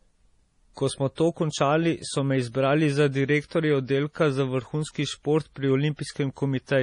Ko smo to končali, so me izbrali za direktorja oddelka za vrhunski šport pri olimpijskem komiteju.